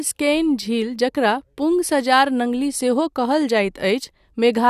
थडलस्केइन झील जकरा पुंग सजार नंगली सेहो कहल जाइत अछि